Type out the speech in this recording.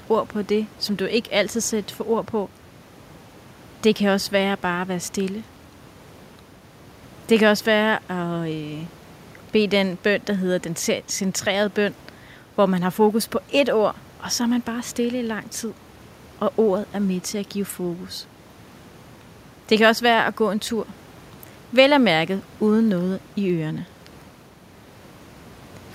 ord på det, som du ikke altid sætter for ord på. Det kan også være bare at være stille. Det kan også være at øh, bede den bøn, der hedder den centrerede bøn, hvor man har fokus på et ord, og så er man bare stille i lang tid. Og ordet er med til at give fokus. Det kan også være at gå en tur. Vel og mærket uden noget i ørerne.